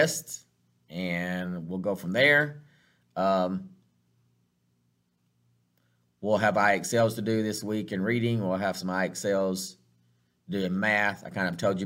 best, and we'll go from there. Um, We'll have IXLs to do this week in reading. We'll have some IXLs doing math. I kind of told you